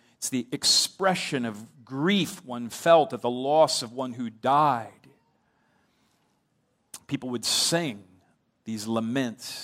it's the expression of grief one felt at the loss of one who died. People would sing these laments,